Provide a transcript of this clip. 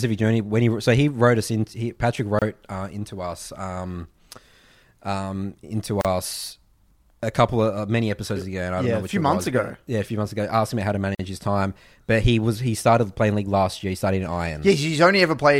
journey when he so he wrote us in he, Patrick wrote uh, into us um, um, into us a couple of uh, many episodes ago. And I don't yeah, know which a few months ago. Yeah, a few months ago, asking about how to manage his time. But he was he started playing league last year. He started in irons. Yeah, he's only ever played